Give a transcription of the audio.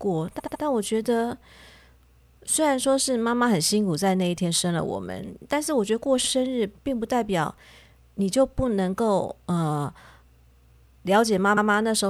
过。但我觉得，虽然说是妈妈很辛苦在那一天生了我们，但是我觉得过生日并不代表你就不能够呃。了解妈妈那时候